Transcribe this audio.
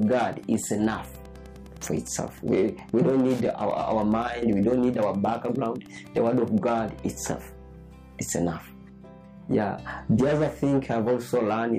God is enough for itself. We, we don't need our, our mind, we don't need our background. The word of God itself it's enough. Yeah, the other thing I've also learned